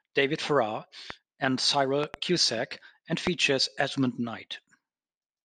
David Farrar and Cyril Cusack and features Esmond Knight.